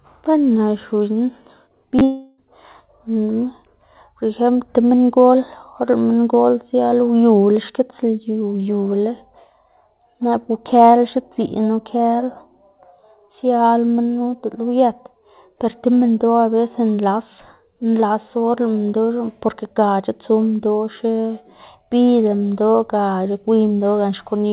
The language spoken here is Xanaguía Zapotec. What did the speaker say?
bueno naxwiyná bida, xnená por ejemplo ti minngol or lëꞌ minngol siala uyula xkitslyu, uyula nap ukëla xidziꞌn ukëlá, siala minn knu dele uyët, per ti minndoꞌ abeses nlas nlas or lëꞌ minndoꞌ c̲h̲ët porke gac̲h̲a tsu minndoꞌ xibida minndoꞌ gac̲h̲a gwiy minndoꞌ gan xkuꞌn